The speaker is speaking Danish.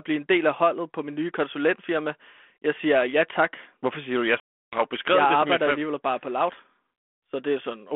blive en del af holdet på min nye konsulentfirma? Jeg siger ja tak. Hvorfor siger du ja jo beskrevet jeg det som Jeg arbejder alligevel bare på laut. Så det er sådan,